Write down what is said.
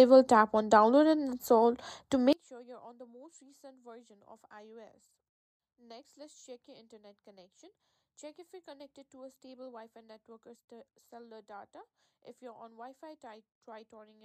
tap on download and install to make sure you're on the most recent version of iOS. Next, let's check your internet connection. Check if you're connected to a stable Wi-Fi network or cellular data. If you're on Wi-Fi, try, try turning